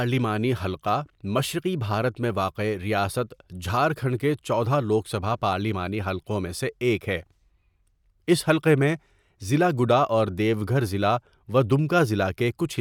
پارلیمانی حلقہ مشرقی بھارت میں واقع ریاست جھارکھنڈ کے چودہ لوک سبھا پارلیمانی حلقوں میں سے ایک ہے، اس حلقہ میں ضلع گڈا اور دیو گھر ضلع و دمکا ضلع کے کچھ